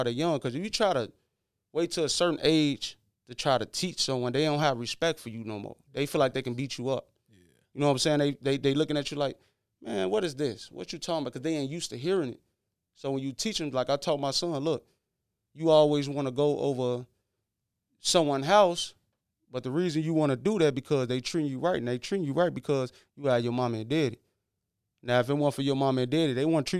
they're young. Because if you try to wait to a certain age to try to teach someone, they don't have respect for you no more. They feel like they can beat you up. You know what I'm saying? They they they looking at you like, man, what is this? What you talking about? Because they ain't used to hearing it. So when you teach them, like I taught my son, look, you always want to go over someone's house, but the reason you want to do that because they treat you right, and they treat you right because you had your mom and daddy. Now, if it weren't for your mom and daddy, they would not treat